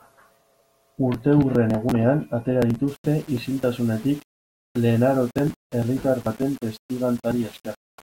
Urteurren egunean atera dituzte isiltasunetik Lenarotzen, herritar baten testigantzari esker.